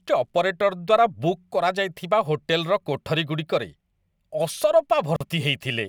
Operator ଦ୍ୱାରା book କରାଯାଇଥିବା ହୋଟେଲର କୋଠରୀଗୁଡ଼ିକରେ ଅସରପା ଭର୍ତ୍ତି ହେଇଥିଲେ।